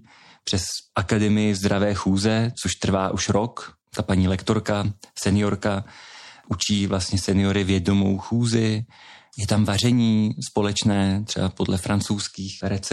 přes Akademii zdravé chůze, což trvá už rok. Ta paní lektorka, seniorka, učí vlastně seniory vědomou chůzi, je tam vaření společné, třeba podle francouzských